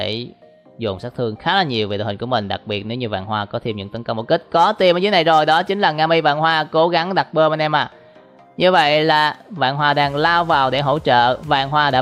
thể dồn sát thương khá là nhiều về đội hình của mình đặc biệt nếu như vạn hoa có thêm những tấn công một kích có team ở dưới này rồi đó chính là nga mi vạn hoa cố gắng đặt bơm anh em à như vậy là vạn hoa đang lao vào để hỗ trợ vạn hoa đã